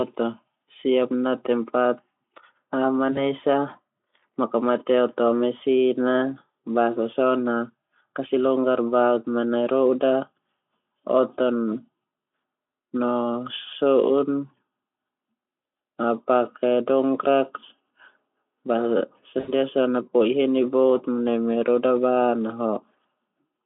oto, siap na tempat, anag mamanak aman esa, makamate oto a mesin a basa so na kasi longgar baut manai ban oto no so'u oto pake dongkrak, basa ndia so pode heni baut neme ban ho